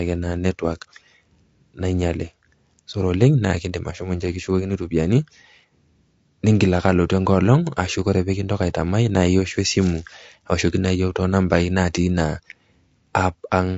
network nainyale. Sore oleng naa indim ashomo ntee kishukokini iropiani ningil ake alotu ai olong ashu ore pee kintoki aitamai naa ioshu esimu aoshoki naa iyook too nambai natii ina app ang